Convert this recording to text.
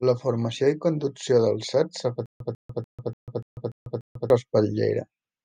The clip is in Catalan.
La formació i conducció dels ceps s'efectua vas o espatllera.